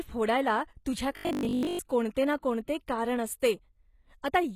फोडायला तुझ्याकडे नेहमीच कोणते ना कोणते कारण असते. आता